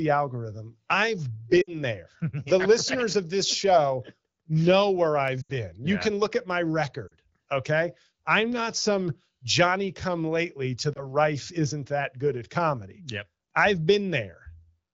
the algorithm. I've been there. The yeah, listeners right. of this show know where I've been. You can look at my record. Okay. I'm not some Johnny come lately to Rife isn't that good at comedy. Yep. I've been there.